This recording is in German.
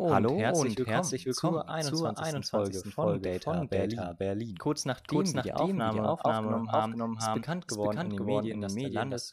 Hallo und herzlich willkommen zur 21. Folge von Data Berlin. Kurz nachdem wir die Aufnahme aufgenommen haben, ist bekannt geworden in den Medien, dass der